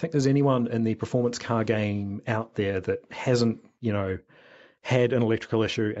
think there's anyone in the performance car game out there that hasn't, you know, had an electrical issue